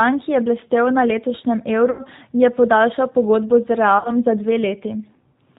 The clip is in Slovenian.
ki je blestel na letošnjem Euru, je podaljšal pogodbo z Realom za dve leti.